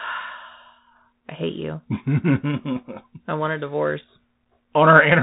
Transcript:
I hate you. I want a divorce on our